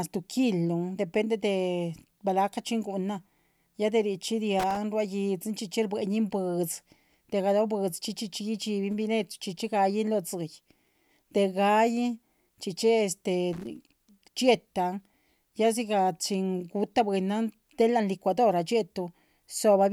tuh kilun depende balahca dhxín gu´nan ya de nichxí rian rua yídziluh. chxíchxi buéhnin bwídzi chxíchxi gudxibin bine’chu gayin lotsii de ga’yin chxíchxi yetan ya dhxígah chín dxie´tu bwinan del la’nh licuadora dxie´tun dzo´ba.